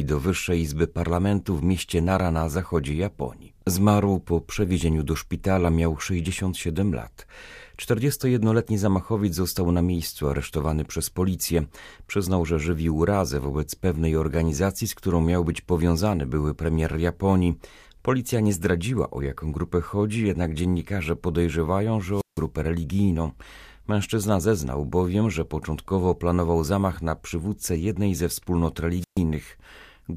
do Wyższej Izby Parlamentu w mieście Nara na zachodzie Japonii. Zmarł po przewiezieniu do szpitala, miał 67 lat. 41-letni zamachowiec został na miejscu aresztowany przez policję. Przyznał, że żywił urazę wobec pewnej organizacji, z którą miał być powiązany były premier Japonii. Policja nie zdradziła o jaką grupę chodzi, jednak dziennikarze podejrzewają, że grupę religijną. Mężczyzna zeznał bowiem, że początkowo planował zamach na przywódcę jednej ze wspólnot religijnych.